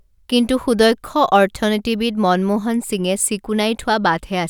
কিন্তু সুদক্ষ অৰ্থনীতিবিদ মনোমোহন সিঙে চিকুনাই থোৱা বাটহে